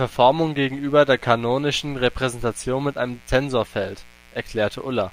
Verformung gegenüber der kanonischen Repräsentation mit einem Tensorfeld, erklärte Ulla.